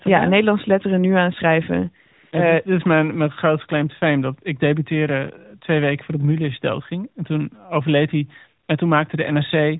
letteren? Ja, Nederlandse letteren nu aan het schrijven. Eh, dit, is, mijn, mijn grote claim to fame. Dat ik debuteerde twee weken voordat Mulisch doodging. En toen overleed hij. En toen maakte de NRC